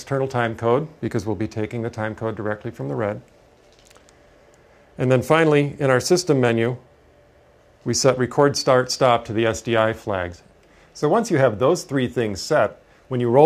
external timecode because we'll be taking the timecode directly from the red. And then finally, in our system menu, we set record start stop to the SDI flags. So once you have those three things set, when you roll